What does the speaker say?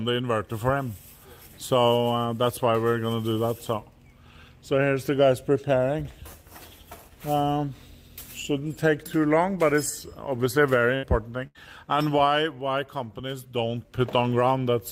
the inverter for him. So uh, that's why we're gonna do that. So, so here's the guys preparing. Um, shouldn't take too long, but it's obviously a very important thing. And why why companies don't put on ground? That's